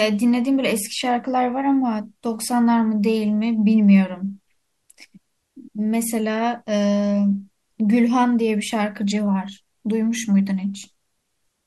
ya dinlediğim böyle eski şarkılar var ama 90'lar mı değil mi bilmiyorum. Mesela e, Gülhan diye bir şarkıcı var. Duymuş muydun hiç?